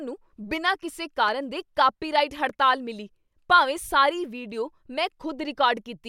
ਨੂੰ ਬਿਨਾਂ ਕਿਸੇ ਕਾਰਨ ਦੇ ਕਾਪੀਰਾਈਟ ਹੜਤਾਲ ਮਿਲੀ। ਭਾਵੇਂ ਸਾਰੀ ਵੀਡੀਓ ਮੈਂ ਖ਼ੁਦ ਰਿਕਾਰਡ ਕੀਤੀ।